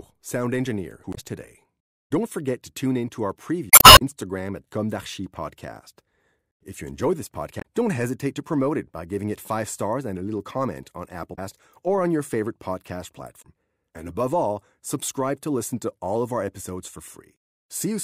sound engineer, who us today. Don't forget to tune in to our previews Instagram at Comme d'Archi Podcast. If you enjoy this podcast, don't hesitate to promote it by giving it five stars and a little comment on Apple Podcast or on your favorite podcast platform. And above all, subscribe to listen to all of our episodes for free. See you